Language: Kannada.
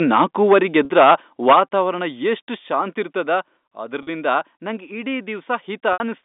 ನಾಕೂವರಿಗ್ ಎದ್ರ ವಾತಾವರಣ ಎಷ್ಟ ಶಾಂತಿರ್ತದ, ಅದ್ರ್ಲಿಂದ ನಂಗ್ ಇಡೀ ದಿವ್ಸ ಹಿತಾ ಅನಸ್ತದ.